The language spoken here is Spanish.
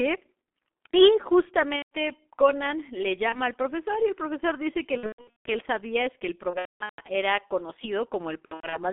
Y justamente Conan le llama al profesor y el profesor dice que lo único que él sabía es que el programa era conocido como el programa